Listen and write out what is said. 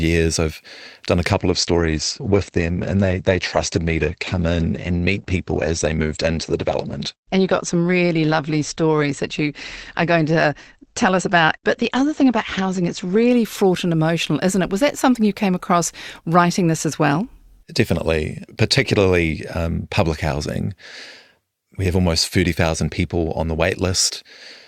years I've done a couple of stories with them and they they trusted me to come in and meet people as they moved into the development. And you got some really lovely stories that you are going to tell us about. But the other thing about housing it's really fraught and emotional, isn't it? Was that something you came across writing this as well? Definitely, particularly um, public housing. We have almost 30,000 people on the wait list